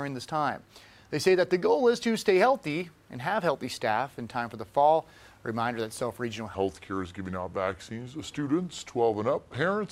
during this time. They say that the goal is to stay healthy and have healthy staff in time for the fall. A reminder that Self Regional Healthcare is giving out vaccines to students 12 and up, parents